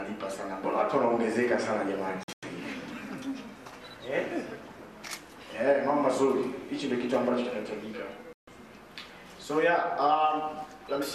zinalipa sana, mbona watu wanaongezeka sana jamani sasa hivi eh? Eh, mambo mazuri, hichi ndio kitu ambacho kinahitajika. So yeah, um, la